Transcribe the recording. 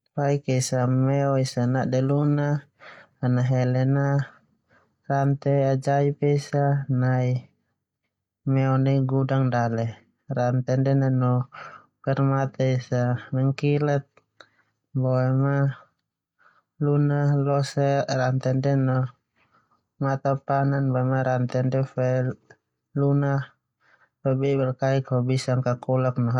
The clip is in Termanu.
Faik esa meo nade luna ana hele na rantai ajain esa nai ndia gudang dale. Rantai ndia nanu permata mengkilat boema luna losen rantai ndia neu mata panan boema rantai ndia fe luna kekuatan ho bisa kokolak no